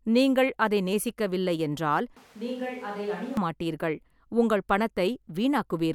நீங்கள் அதை நேசிக்கவில்லை என்றால், நீங்கள் அதை அணிய மாட்டீர்கள், உங்கள் பணத்தை வீணாக்குவீர்கள்.